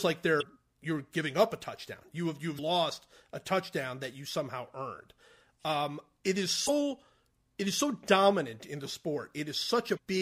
like they're you're giving up a touchdown. You have you've lost a touchdown that you somehow earned. Um, it is so it is so dominant in the sport. It is such a